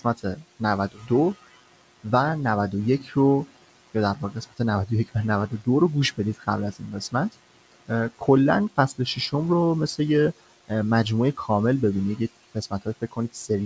قسمت 92 و 91 رو یا در واقع قسمت 91 و 92 رو گوش بدید قبل از این قسمت کلا فصل ششم رو مثل یه مجموعه کامل ببینید یه قسمت های فکر کنید سریالیه